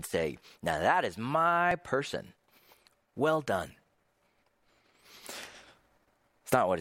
say, Now that is my person. Well done. It's not what it